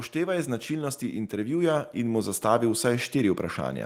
Upoštevaj značilnosti intervjuja in mu zastavi vsaj štiri vprašanja.